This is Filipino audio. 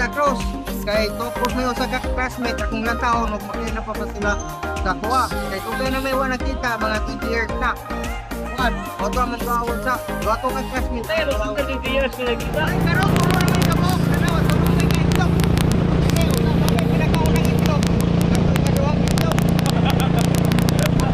Cruz. Kay po may usa ka classmate akong lang taon ug makita pa pa sila sa kuha. Kay kung kayo na may wa nakita mga 20 years na. Kuan, mo to man sa awon sa. Wa to ka classmate. Ay, 20 years na nakita. Ay, karon